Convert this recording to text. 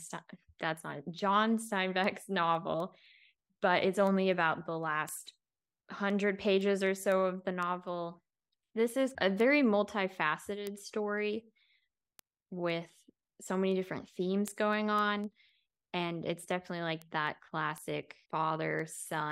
Ste- that's not John Steinbeck's novel, but it's only about the last 100 pages or so of the novel. This is a very multifaceted story with so many different themes going on. And it's definitely like that classic father son